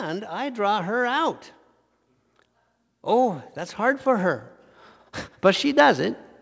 I draw her out. Oh, that's hard for her. But she does it,